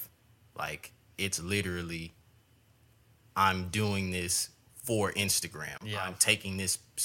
Like, it's literally, I'm doing this for Instagram. Yeah. I'm taking this